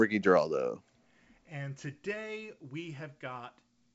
Ricky Geraldo. And today we have got